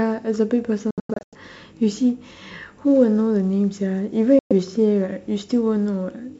ya is a bit personal but you see who will know your name sia even you say right you still won't know [what]